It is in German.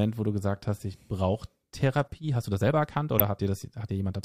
wo du gesagt hast, ich brauche Therapie? Hast du das selber erkannt oder hat dir, das, hat dir jemand dazu